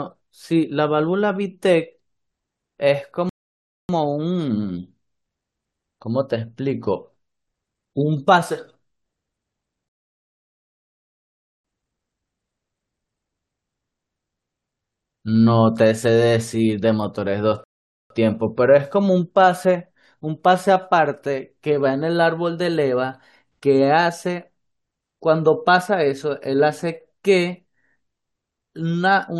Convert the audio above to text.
sí, la válvula VTEC es como un, ¿cómo te explico? Un pase. No te sé decir de motores dos tiempos, pero es como un pase, un pase aparte que va en el árbol de leva que hace, cuando pasa eso, él hace que una,